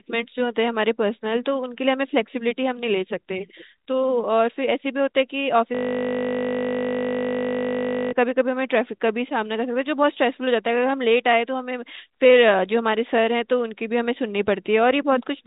commitments जो होते हैं हमारे पर्सनल तो उनके लिए हमें फ्लेक्सिबिलिटी हम नहीं ले सकते तो और फिर ऐसे भी होता है कि ऑफिस कभी कभी हमें ट्रैफिक का भी सामना कर सकते हैं जो बहुत स्ट्रेसफुल हो जाता है अगर हम लेट आए तो हमें फिर अ, जो हमारे सर हैं तो उनकी भी हमें सुननी पड़ती है और ये बहुत कुछ